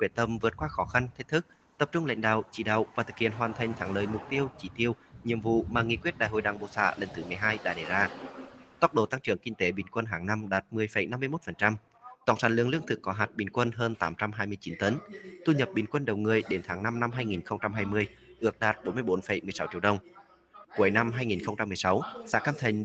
quyết tâm vượt qua khó khăn, thách thức, tập trung lãnh đạo, chỉ đạo và thực hiện hoàn thành thắng lợi mục tiêu, chỉ tiêu, nhiệm vụ mà nghị quyết Đại hội Đảng bộ xã lần thứ 12 đã đề ra. Tốc độ tăng trưởng kinh tế bình quân hàng năm đạt 10,51%, Tổng sản lượng lương thực có hạt bình quân hơn 829 tấn. Thu nhập bình quân đầu người đến tháng 5 năm 2020 ước đạt 44,16 triệu đồng. Cuối năm 2016, xã Cam Thành